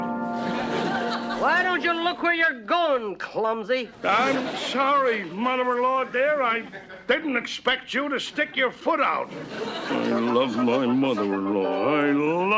Why don't you look where you're going, clumsy? I'm sorry, mother-in-law, dear. I didn't expect you to stick your foot out. I love my mother-in-law. I love